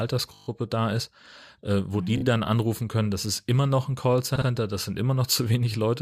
Altersgruppe da ist, äh, wo mhm. die dann anrufen können. Das ist immer noch ein Callcenter, das sind immer noch zu wenig Leute.